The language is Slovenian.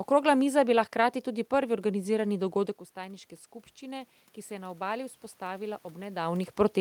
Okrogla miza je bila hkrati tudi prvi organizirani dogodek vstajniške skupščine, ki se je na Obali vzpostavila ob nedavnih protestih.